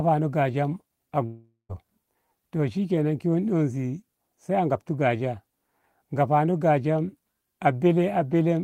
ngafa no gyaja a toh, toh shikenan ki won ti ngozi sai a ngafati gyaja ngafa no gyajan a bile a bilen